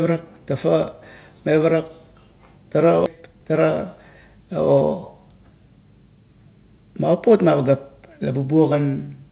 parak tafamea parak, tara tara o ma papot ma pageap la bubuo gat